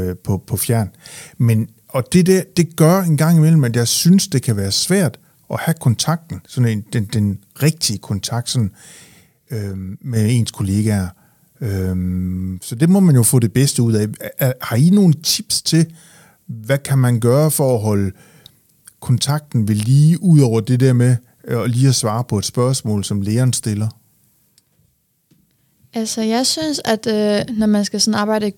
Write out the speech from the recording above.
på, på fjern. Men, og det, der, det gør en gang imellem, at jeg synes, det kan være svært at have kontakten, sådan en, den, den rigtige kontakt sådan, øh, med ens kollegaer. Øh, så det må man jo få det bedste ud af. har I nogle tips til, hvad kan man gøre for at holde øh, kontakten vil lige ud over det der med øh, at lige at svare på et spørgsmål, som læreren stiller? Altså, jeg synes, at øh, når man skal sådan arbejde i